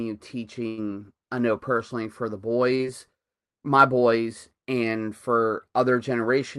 teaching. I know personally for the boys, my boys, and for other generations,